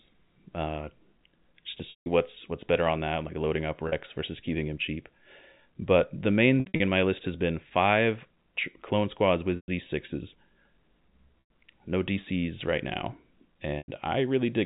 uh, just to see what's what's better on that, like loading up Rex versus keeping him cheap. But the main thing in my list has been five tr- clone squads with Z6s. No DCs right now. And I really dig